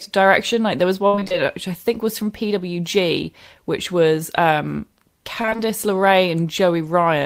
direction. Like there was one we did, which I think was from PWG, which was um, Candice LeRae and Joey Ryan.